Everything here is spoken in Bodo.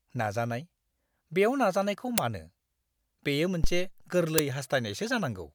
नाजानाय? बेयाव नाजानायखौ मानो; बेयो मोनसे गोरलै हास्थायनायसो जानांगौ!